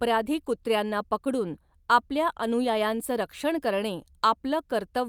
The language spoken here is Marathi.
अपराधी कुत्र्यांना पकडून आपल्या अनुयायांचं रक्षण करणे आपलं कर्तव्य